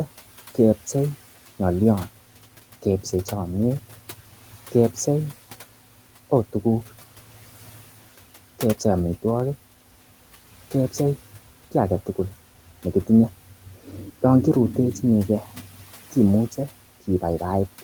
kepchei ng'olyon kepchei chomyet kepchei ot tuguk kepchei amitwogik, kepchei kiy age tugul ne kitinye yon kirutechini ge kimuche kibaibait